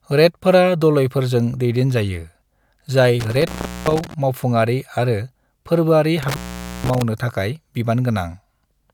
रेदफोरा डलइफोरजों दैदेनजायो , जाय मावफुंआरि आरो फोर्बोआरि मावनो थाखाय बिबानगोनां।